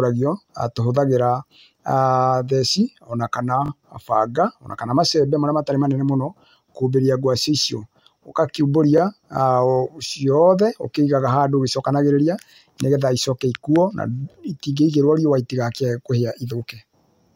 ciĩmbũragio tũhũthaagĩra theci onakana banga, macembe marĩa matarĩ manene mũno kumbũria ngwaci icio, ũgakiũmbũria[uhh] ciothe ũkĩiganga handũ ũgĩcokanĩrĩrĩa nĩgetha icoke ikũo itĩngĩigĩrwo riũa itikiage kũhia ithũke.